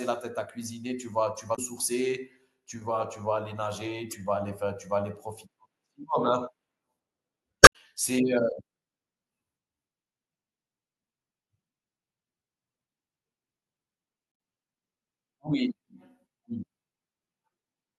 la tête à cuisiner, tu vas tu vas ressourcer, tu vas tu vas aller nager, tu vas aller faire tu vas aller profiter. au maximum, hein. C'est, heu oui, oui,